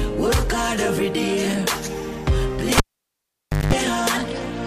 work hard every day. Play hard,